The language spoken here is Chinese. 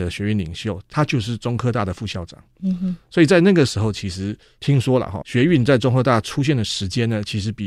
的学运领袖，他就是中科大的副校长。嗯哼，所以在那个时候，其实听说了哈，学运在中科大出现的时间呢，其实比